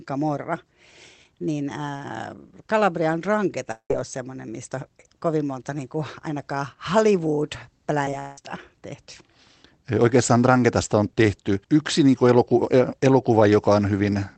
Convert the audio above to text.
Camorra, niin ää, äh, Calabrian Ranketa ole semmoinen, mistä kovin monta niin kuin ainakaan Hollywood pläjäystä tehty. Oikeastaan Drangetasta on tehty yksi niin eloku- e, elokuva, joka on hyvin